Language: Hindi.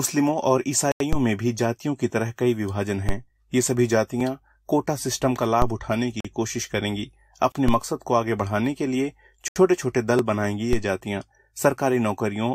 मुस्लिमों और ईसाइयों में भी जातियों की तरह कई विभाजन हैं ये सभी जातियां कोटा सिस्टम का लाभ उठाने की कोशिश करेंगी अपने मकसद को आगे बढ़ाने के लिए छोटे छोटे दल बनाएंगी ये जातियां सरकारी नौकरियों